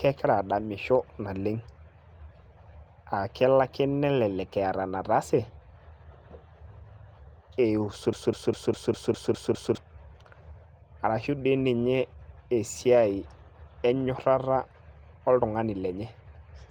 kekira adamisho naleng aa kelo ake nelelek eeta enetaase eiusu arashu dii ninye esiai enyorrata oltung`ani lenye.